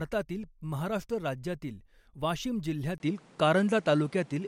भारतातील महाराष्ट्र राज्यातील वाशिम जिल्ह्यातील कारंजा तालुक्यातील